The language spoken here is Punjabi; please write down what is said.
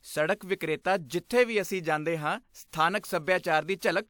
ਸੜਕ ਵਿਕਰੇਤਾ ਜਿੱਥੇ ਵੀ ਅਸੀਂ ਜਾਂਦੇ ਹਾਂ ਸਥਾਨਕ ਸੱਭਿਆਚਾਰ ਦੀ ਝਲਕ